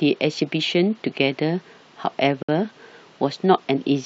the exhibition together however was not an easy